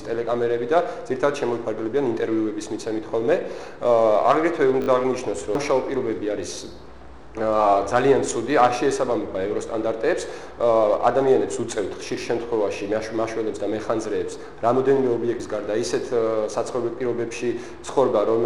ტელეკამერები და ზირთად შემოიფარგლებიან ინტერვიუების მიცემით ხოლმე. აგრეთვე უნდა აღნიშნოს, რომ სამუშაო პირობები არის ძალიან ცუდი, არ შეესაბამება ევროსტანდარტებს. ადამიანებს უწევთ ხშირ შემთხვევაში მაშველებს და მექანიზმებს, რამოდენიმე ობიექტის გარდა ისეთ საცხოვრებელ პირობებში ცხოვრება,